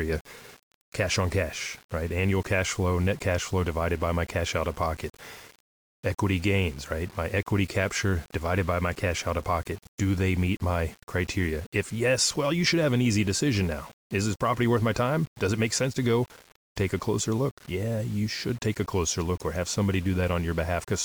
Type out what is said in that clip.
cash on cash, right? Annual cash flow, net cash flow divided by my cash out of pocket equity gains, right? My equity capture divided by my cash out of pocket. Do they meet my criteria? If yes, well, you should have an easy decision now. Is this property worth my time? Does it make sense to go take a closer look? Yeah, you should take a closer look or have somebody do that on your behalf because